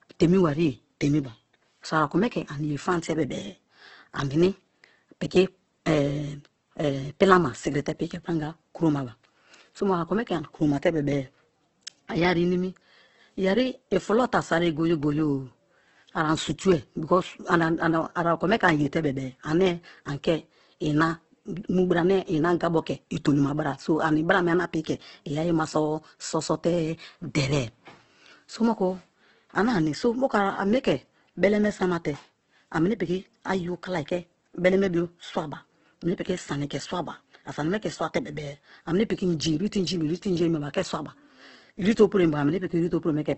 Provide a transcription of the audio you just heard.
temibari ye temiba so a okome ke aniye famate bebe-e ameni piki plama sikirite gbori-anga kuroma te bebe-e ayai ye iniim, yeri fulo te a soi goye-goye a ani sutue because a okome ke ani ye te bebe-e ane ani ke ina mu bra ane ina-angabo ke itoluma bra so anibra me ane apiki ke iyayi ma so so sote derie so moku ana ni so moku amieke beleme samate ameni piki ayo kalai ke beleme bo swaba, a sanime ke swate bebe-e ameni piki inji inete-inji emi bebe-e ake swaba, irete-opuro emi bebe-e ameni piki irete opuro me ke